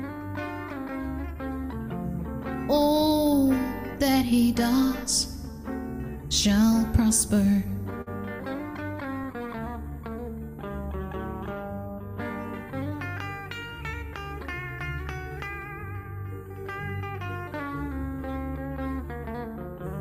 All that he does shall prosper.